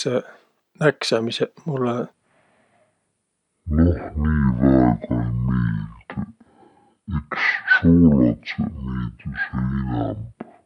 näksämiseq mullõ, noh, nii väega ei miildüq. Iks sooladsõq miildüseq inämb.